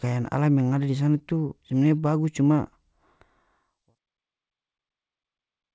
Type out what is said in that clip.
kekayaan alam yang ada di sana tu sebenarnya bagus cuma orang-orang yang di sana atau oknum-oknum yang di